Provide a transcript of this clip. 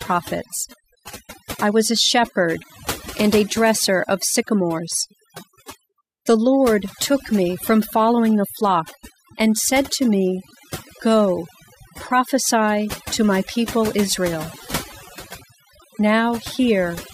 prophets. I was a shepherd and a dresser of sycamores. The Lord took me from following the flock and said to me, Go, prophesy to my people Israel. Now hear